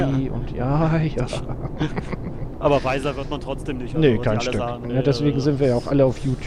weh und ja, ja. Aber weiser wird man trotzdem nicht. Also nee, kein Stück. Sagen, ja, deswegen äh, sind wir ja auch alle auf YouTube.